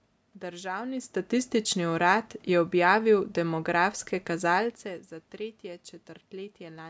Državni statistični urad je objavil demografske kazalce za tretje četrtletje